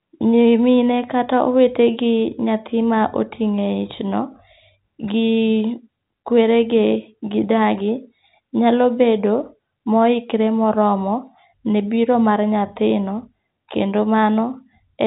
nyimine, kata owetegi nyathi ma oting' e ichno, gi kwerege, gi dagi, nyalo bedo moikre moromo, ne biro mar nyathino, kendo mano